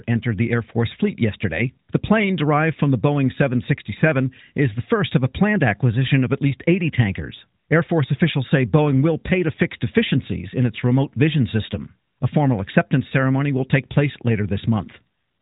entered the Air Force fleet yesterday. The plane, derived from the Boeing 767, is the first of a planned acquisition of at least 80 tankers. Air Force officials say Boeing will pay to fix deficiencies in its remote vision system. A formal acceptance ceremony will take place later this month.